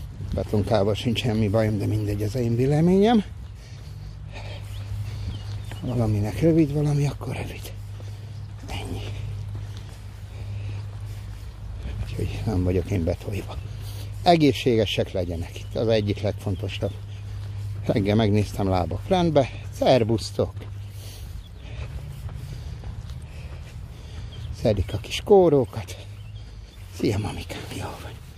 Betonkával sincs semmi bajom, de mindegy, az én véleményem. Valaminek rövid, valami akkor rövid. úgyhogy nem vagyok én betolva. Egészségesek legyenek itt, az egyik legfontosabb. Reggel megnéztem lábak rendbe, szerbusztok! Szedik a kis kórókat. Szia, mamikám, jó vagy.